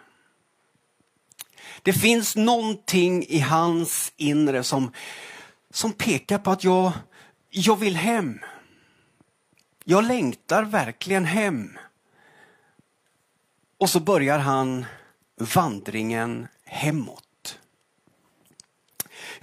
Det finns någonting i hans inre som, som pekar på att jag, jag vill hem. Jag längtar verkligen hem. Och så börjar han vandringen hemåt.